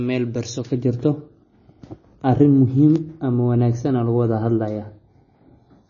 meel barso ka jirto arrin muhiim ama wanaagsan ayaa lagu wada hadlayaa.